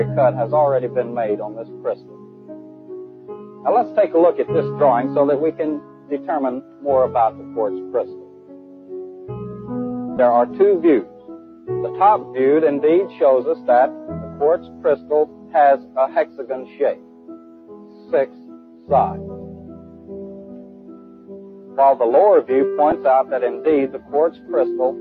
cut has already been made on this crystal. Now, let's take a look at this drawing so that we can determine more about the quartz crystal there are two views. The top view indeed shows us that the quartz crystal has a hexagon shape, six sides. While the lower view points out that indeed the quartz crystal